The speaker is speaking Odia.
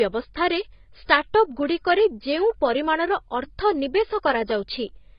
ଅର୍ଥବ୍ୟବସ୍ଥାରେ ଷ୍ଟାର୍ଟଅପ୍‌ସ୍‌ଗୁଡ଼ିକରେ ଯେଉଁ ପରିମାଣର ଅର୍ଥ ନିବେଶ କରାଯାଉଛି,